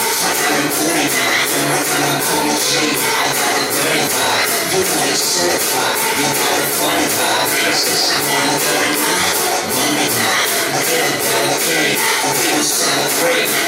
Money, not. I'm going to go. Okay, I'm going to go.